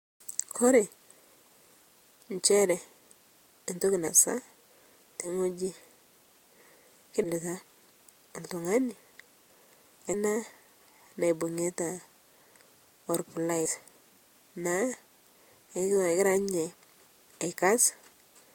Kore nchere entoki aasa ng'oji kidolitaa ltung'ani nkaina naibung'ita ol pliers naa egira ninye aikas